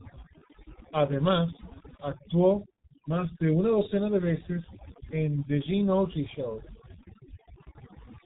Además, actuó más de una docena de veces en "The Gene Autry Show".